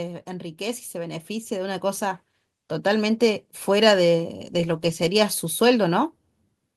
enriquece y se beneficia de una cosa totalmente fuera de, de lo que sería su sueldo, ¿no?